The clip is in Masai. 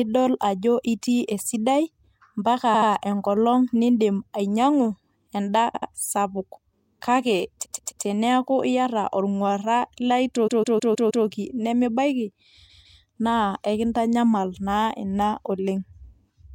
nidol ajo itii esidai ampaka enkolong niidim ainyangu enda sapuk kake teneaku iata ornguara laitoki nimibaiki naa enkintanyamal naa ina oleng.